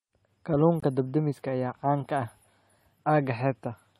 Kalluunka dab-demiska ayaa caan ka ah aagga xeebta.